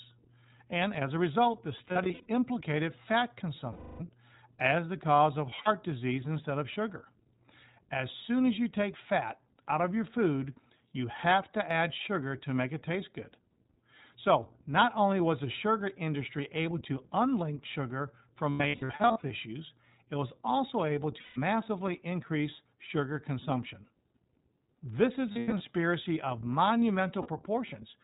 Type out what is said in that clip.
And as a result, the study implicated fat consumption as the cause of heart disease instead of sugar. As soon as you take fat out of your food, you have to add sugar to make it taste good. So, not only was the sugar industry able to unlink sugar from major health issues, it was also able to massively increase sugar consumption. This is a conspiracy of monumental proportions.